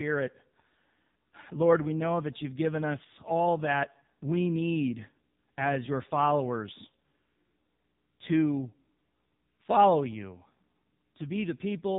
spirit. Lord, we know that you've given us all that we need as your followers to follow you, to be the people